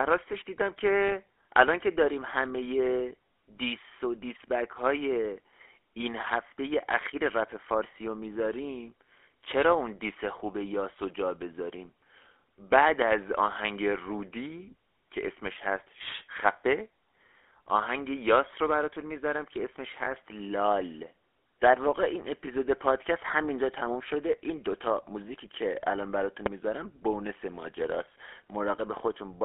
راستش دیدم که الان که داریم همه دیس و بک های این هفته اخیر رپ فارسی رو میذاریم چرا اون دیس خوب و جا بذاریم بعد از آهنگ رودی که اسمش هست ش خفه آهنگ یاس رو براتون میذارم که اسمش هست لال در واقع این اپیزود پادکست همینجا تموم شده این دوتا موزیکی که الان براتون میذارم بونس ماجراست مراقب خودتون